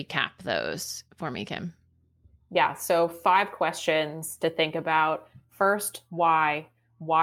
recap those for me, Kim. Yeah. So, five questions to think about. First, why? Why